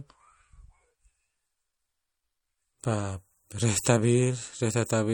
pa reh tavir. Reh tatavir